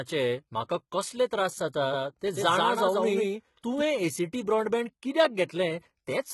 म्हाका कसले त्रास जातात तें जाणां जावनय तुवें ए. सी. टी. ब्रॉडबँड कित्याक घेतलें तेंच